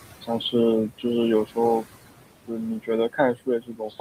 像是就是有时候，就是你觉得看书也是一种放松